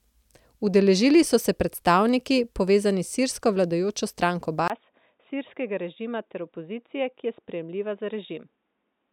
Udeležili so se je predstavniki, povezani s sirsko vladajočo stranko Bas, sirskega režima ter opozicije, ki je sprejemljiva za režim.